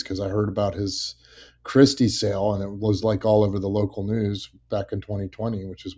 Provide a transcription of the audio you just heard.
because I heard about his Christie sale and it was like all over the local news back in 2020, which is